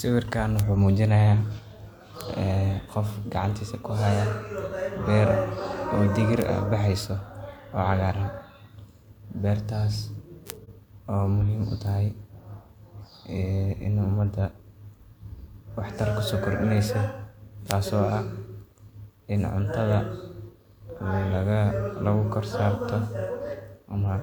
Sawirkan wuxu mujinaya ee qof gacantisa kuhayo beer oo digir ah bexeyso oo cagar ah beertas oo muhim uu tahay een inu umada waxtar kusokordineso taaso ah iin cuntada lagukorsarto ama